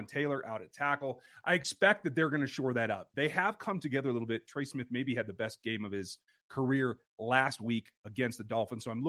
Taylor out at tackle. I expect that they're going to shore that up. They have come together a little bit. Trey Smith maybe had the best game of his career last week against the Dolphins. So I'm